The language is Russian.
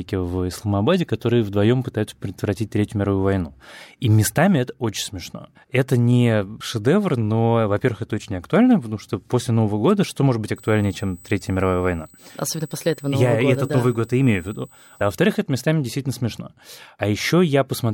в Исламабаде, которые вдвоем пытаются предотвратить Третью мировую войну. И местами это очень смешно. Это не шедевр, но, во-первых, это очень актуально, потому что после Нового года что может быть актуальнее, чем Третья мировая война? Особенно после этого Нового я года. Я этот да. Новый год и имею в виду. А во-вторых, это местами действительно смешно. А еще я посмотрел